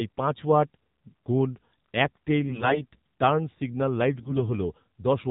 পাঁচ ওয়াট গুণ এক টেইল লাইট টার্ন সিগনাল লাইটগুলা হলো দশ